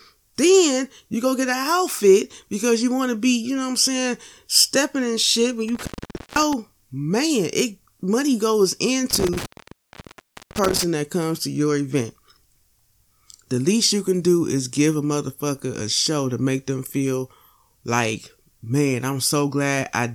Then you go get an outfit because you want to be, you know what I'm saying, stepping and shit when Man, it money goes into that comes to your event. The least you can do is give a motherfucker a show to make them feel like, man, I'm so glad I